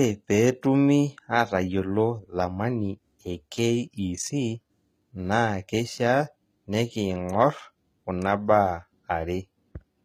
peetumi atayiolo thamani e KEC naa keishaa neking'orr kuna baa are.